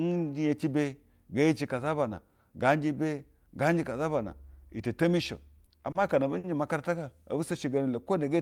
nyexi beye ngee yeci kazabana ngaa nje beye, ngaa nje kazabana ete toni shio ama akana abe njɛ makarata ga ebi seshi ugondu na kwo negeye